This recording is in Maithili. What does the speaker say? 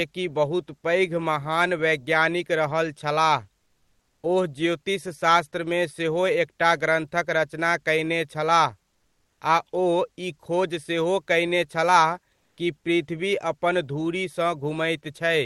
कि बहुत पैघ महान वैज्ञानिक रहल छलाह, ओ ज्योतिषशास्त्रमे सेहो एकटा ग्रन्थक रचना कयने छलाह आ ओ ई खोज सेहो कयने छलाह कि पृथ्वी अपन धुरी सँ घुमैत छै।